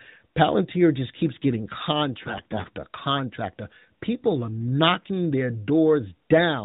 Palantir just keeps getting contract after contract. People are knocking their doors down